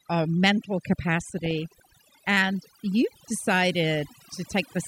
our mental capacity. And you've decided to take this